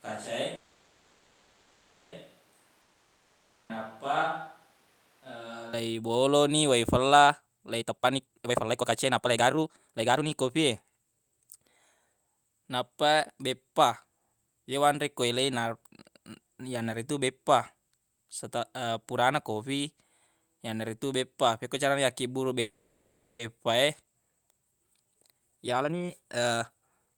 kaca e nappa leiboloni wai fella leiteppanni wai fella e ko kaca e nappa leigaru leigaruni kofi e nappa beppa le wanre ko eleq i na- yanaritu beppa seta- purana kofi yanaritu beppa fekko carana yebbu ro beffa e yalani